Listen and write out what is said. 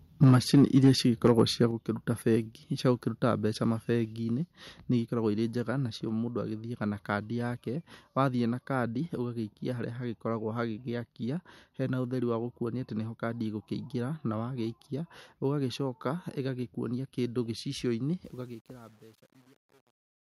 Macini iria cigĩkoragwo ciagũkĩruta bengi ciagũkĩruta mbeca mabengi-inĩ nĩ igĩkoragwo irĩ njega nacio mũndũ agĩthiaga na kandi yake. wathiĩ na kandi ũgagĩikia harĩa hagĩkoragwo hagĩgĩakia hena ũtheri wa gũkuonia atĩ nĩho kandi ĩgũkĩingĩra, na wagĩikia ũgagĩcoka ĩgagĩkuonia kĩndũ gĩcicio-inĩ ũgagĩkĩra mbeca iria ũgũkienda